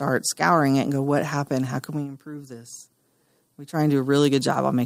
start scouring it and go, what happened? How can we improve this? We try and do a really good job on